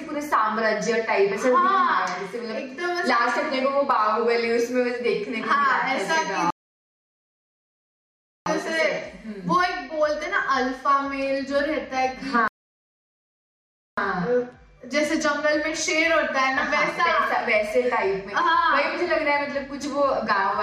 पूरे साम्राज्य टाइप ऐसे हाँ, मतलब एकदम लास्ट अपने को वो बाहुबली उसमें वैसे देखने को हाँ, ऐसा कि जैसे वो एक बोलते ना अल्फा मेल जो रहता है कि हाँ जैसे जंगल में शेर होता है ना हाँ, वैसा वैसा वैसे टाइप में हाँ, वही मुझे लग रहा है मतलब कुछ वो गांव